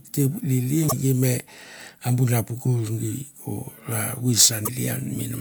te lili a bu napakur gi ko ra virsna lili an mi